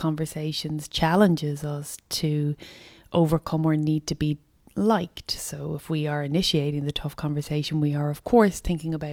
conversations challenges us to overcome our need to be liked. So if we are initiating the tough conversation, we are of course thinking about